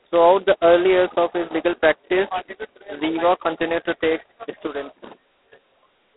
Throughout the early years of his legal practice, Reeve continued to take students.